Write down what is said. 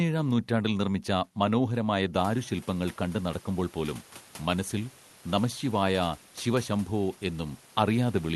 പതിനേഴാംനൂറ്റാണ്ടിൽ നിർമ്മിച്ച മനോഹരമായ ദാരുശിൽപ്പങ്ങൾ കണ്ട് നടക്കുമ്പോൾപ്പോലും മനസ്സിൽ നമഃശ്ശിവായ ശിവശംഭോ എന്നും അറിയാതെ